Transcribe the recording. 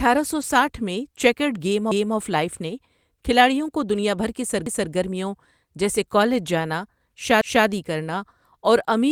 اٹھارہ سو ساٹھ میں چیکرڈ گیم آف لائف نے کھلاڑیوں کو دنیا بھر کی سرگرمیوں جیسے کالج جانا، شادی کرنا، اور امیر